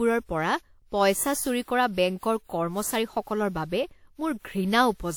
পৰা পইচা চুৰি কৰা বেংকৰ কৰ্মচাৰীসকলৰ বাবে মোৰ ঘৃণা উপজে।